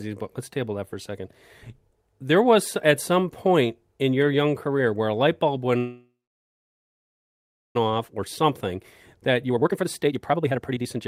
disease, but let's table that for a second. There was at some point in your young career where a light bulb went off or something that you were working for the state, you probably had a pretty decent